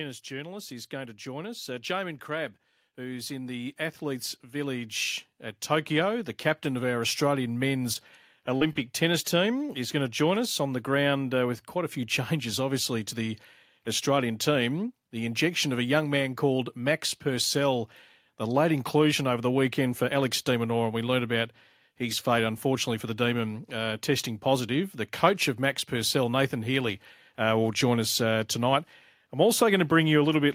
tennis journalist is going to join us. Uh, Jaymon Crabb, who's in the Athletes Village at Tokyo, the captain of our Australian men's Olympic tennis team, is going to join us on the ground uh, with quite a few changes, obviously, to the Australian team. The injection of a young man called Max Purcell, the late inclusion over the weekend for Alex de Minaur, and we learned about his fate, unfortunately, for the Demon uh, testing positive. The coach of Max Purcell, Nathan Healey, uh, will join us uh, tonight. I'm also going to bring you a little bit